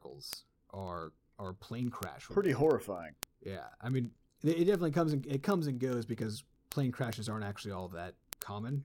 articles are are plane crash. Related. Pretty horrifying. Yeah, I mean, it definitely comes and it comes and goes because plane crashes aren't actually all that common,